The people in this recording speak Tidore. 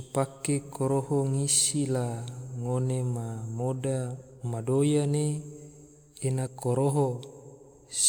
pake koroho ngisi la ngone na moda ma doya ne ena koroho,